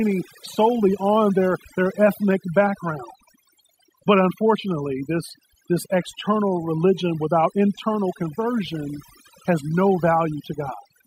leaning solely on their, their ethnic background. But unfortunately, this, this external religion without internal conversion has no value to God.